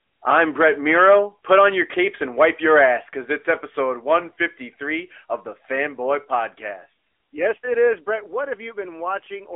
I'm Brett Miro. Put on your capes and wipe your ass because it's episode 153 of the Fanboy Podcast. Yes, it is. Brett, what have you been watching